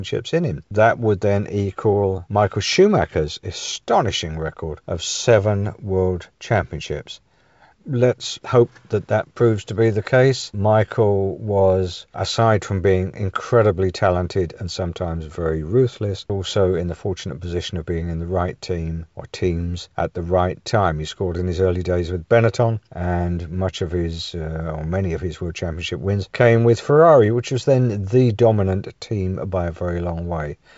in him. That would then equal Michael Schumacher's astonishing record of seven world championships. Let's hope that that proves to be the case. Michael was, aside from being incredibly talented and sometimes very ruthless, also in the fortunate position of being in the right team or teams at the right time. He scored in his early days with Benetton, and much of his, uh, or many of his World Championship wins came with Ferrari, which was then the dominant team by a very long way.